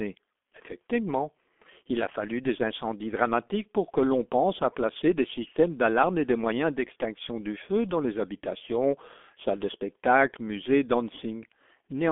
Effectivement, il a fallu des incendies dramatiques pour que l'on pense à placer des systèmes d'alarme et des moyens d'extinction du feu dans les habitations, salles de spectacle, musées, dancing.